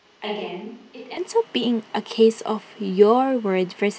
again IT ends up being A case of your word versus